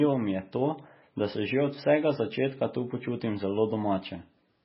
mi je to, da se že od vsega začetka tu počutim zelo domače.